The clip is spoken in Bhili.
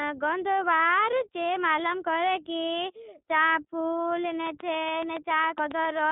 गंदवार जे मालम करे। की चाप फूल ने चे ने चाप कदो। रस